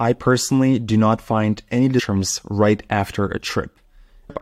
I personally do not find any mushrooms right after a trip. trip,